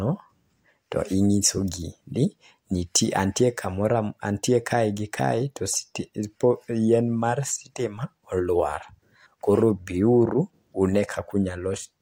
no to inyiso gi ni ntie antie kae gi kae to yien mar sitima olwar koro biuru une kakunyalo